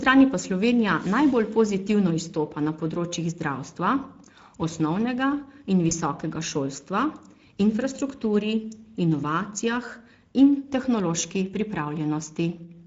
strani pa Slovenija najbolj pozitivno izstopa na področjih zdravstva, osnovnega in visokega šolstva, infrastrukturi, inovacijah in tehnološki pripravljenosti.